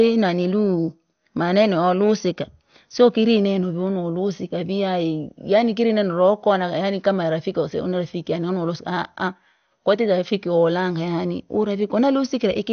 ure naniluu maneno yolusika, siyo kira ineno vii nolusika vii ayi. Yaani kira ineno rokona yani kama rafiki wakoseya uhu nirafiki yaani wenulusaka aaha aa, kwatite rafiki walonga yaani ura vii kona lusikire iki